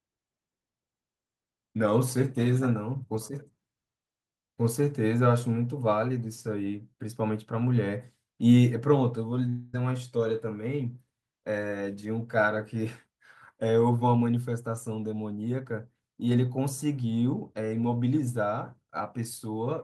Não, certeza, não. Com cer- com certeza, eu acho muito válido isso aí, principalmente para mulher. E pronto, eu vou lhe uma história também é, de um cara que é, houve uma manifestação demoníaca e ele conseguiu é, imobilizar a pessoa